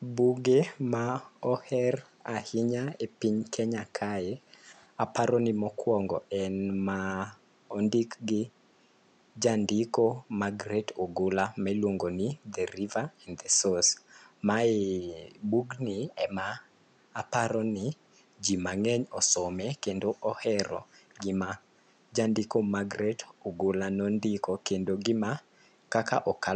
buge ma oher ahinya e piny Kenya kae, aparo ni mokuongo en ma ondik gi jandiko Magret Ogola miluongo ni 'The River and the Source'. Mae bugni e ma aparo ni ji mang'eny osome kendo ohero gima jandiko Magret Ogola nondiko kendo gima kaka okalo